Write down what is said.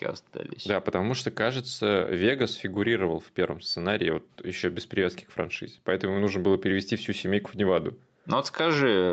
остались. Да, потому что, кажется, Вегас фигурировал в первом сценарии, вот еще без привязки к франшизе. Поэтому нужно было перевести всю семейку в Неваду. Ну вот скажи,